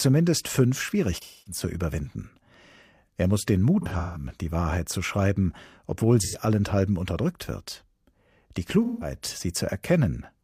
zumindest fünf Schwierigkeiten zu überwinden. Er muss den Mut haben, die Wahrheit zu schreiben, obwohl allenthalben unterdrückt wird. Die Klugheit, sie zu erkennen,